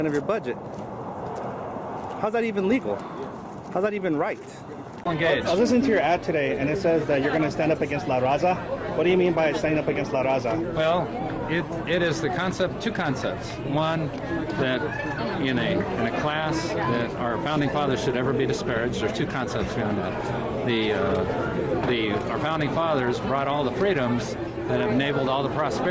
of your budget. How's that even legal? How's that even right? Engaged. I was listening to your ad today, and it says that you're going to stand up against La Raza. What do you mean by standing up against La Raza? Well, it, it is the concept, two concepts. One, that in a, in a class that our founding fathers should ever be disparaged. There's two concepts beyond that. The, uh, the, our founding fathers brought all the freedoms that have enabled all the prosperity